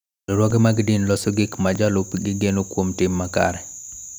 Riwruoge mag din loso gik ma jolupgi geno kuom tim makare.